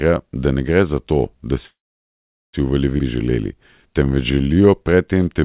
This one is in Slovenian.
da ne gre za to, da si uveljavitve bi želeli, temveč želijo pred tem